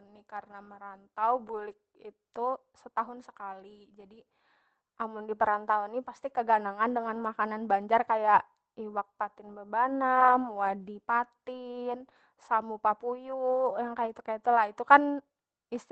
ni karna merantau bulik itu setahun sekali jadi amun diperantauan ni pasti keganangan dengan makanan banjar kaya iwak patin bebanam, wadi patin, samu papuyu yang kaitu kaitu lah itu kan